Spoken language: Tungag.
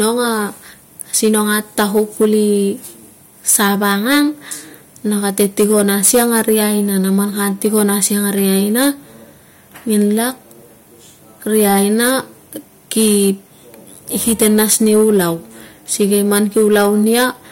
a, sinong atakuk kuli savang ang na kate tikon asiang a ri aina na man ka tikon asiang a ri aina nginlak ri aina ki, kite nas ni ulau, sikei man ki ulau nia,